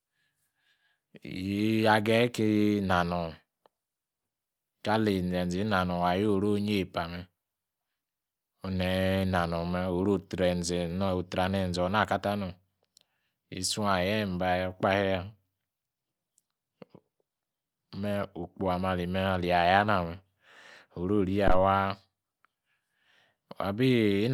yiiee ya gaye kii na nang ka li inzeze ina nong ayi oru onyi epa me onu neyi ina nong me oruo trenze no tranenze na ka ta nom yi tsung etaa embe okpale ya me okpo ame ali me nayi aya na me orori ya wa wa biyi